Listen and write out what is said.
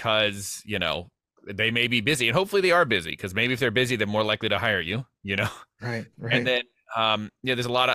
because you know they may be busy and hopefully they are busy because maybe if they're busy they're more likely to hire you you know right, right. and then um yeah there's a lot of